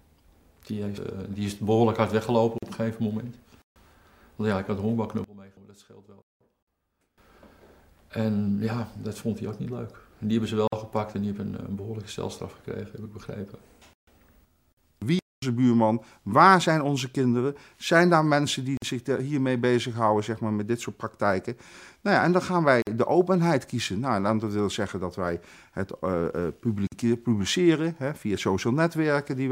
die, heeft, die is behoorlijk hard weggelopen op een gegeven moment. Want ja, ik had een honkbalknuppel maar dat scheelt wel. En ja, dat vond hij ook niet leuk. En die hebben ze wel gepakt en die hebben een, een behoorlijke celstraf gekregen, heb ik begrepen. Wie is onze buurman? Waar zijn onze kinderen? Zijn daar mensen die zich hiermee bezighouden, zeg maar, met dit soort praktijken? Nou ja, en dan gaan wij de openheid kiezen. Nou, en dat wil zeggen dat wij het uh, publiceren hè, via social netwerken die